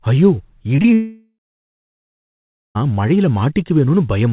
ஐயோ! இடி மழைல மாட்டிக்குவேனோனு பயமா